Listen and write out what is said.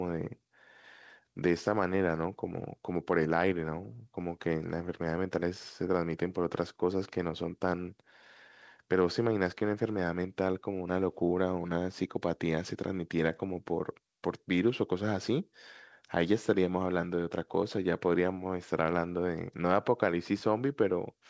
de, de esta manera, ¿no? Como, como por el aire, ¿no? Como que las enfermedades mentales se transmiten por otras cosas que no son tan... Pero ¿vos te imaginas que una enfermedad mental como una locura o una psicopatía se transmitiera como por, por virus o cosas así? Ahí ya estaríamos hablando de otra cosa, ya podríamos estar hablando de, no de apocalipsis zombie, pero